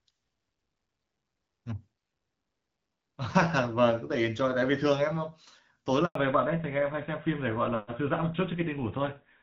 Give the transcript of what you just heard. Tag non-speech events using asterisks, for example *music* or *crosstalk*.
*laughs* Vâng, có thể enjoy. Tại vì thường em tối làm về bận ấy, thì em hay xem phim để gọi là thư giãn một chút trước khi đi ngủ thôi.